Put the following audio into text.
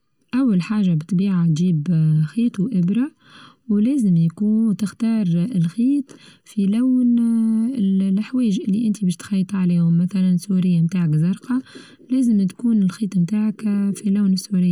أول حاچة بتبيع تچيب خيط وأبرة، ولازم يكون تختار الخيط في لون آآ ال-الحوايچ لي أنت باش تخيطي عليهم مثلا سوريا نتاعك زرقة لازم تكون الخيط نتاعك آآ في لون السورية